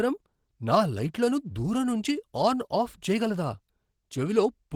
నా లైట్లను దూరం నుంచి ఆన్ ఆఫ్ చేయగలదా? చెవిలో